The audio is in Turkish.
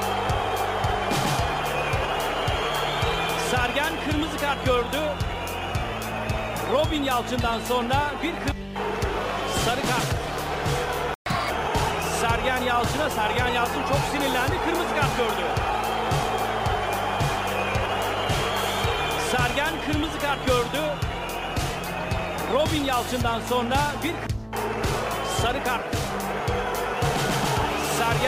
Sergen kırmızı kart gördü. Robin Yalçın'dan sonra bir kır... sarı kart. Sergen Yalçın'a Sergen Yalçın çok sinirlendi. Kırmızı kart gördü. Sergen kırmızı kart gördü. Robin Yalçın'dan sonra bir sarı kart. Sergen